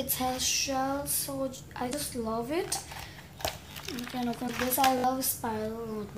it has shells, so I just love it. You can open like this. I love spiral notebooks,